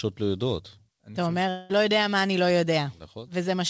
לא ידועות. אתה אומר, לא יודע מה אני לא יודע. נכון. וזה מה